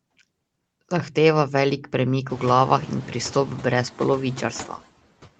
Zahteva velik premik v glavah in pristop brez polovičarstva.